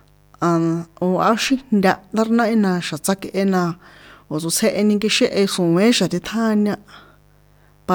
Á xi̱jnta ndá ri náhi na xa̱ tsjakꞌe na, o̱ tsotsjeheni nekexe xro̱én xa̱ tꞌiṭjáña